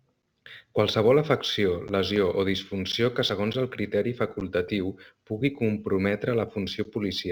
Qualsevol afecció, lesió o disfunció que segons el criteri facultatiu pugui comprometre la funció policial.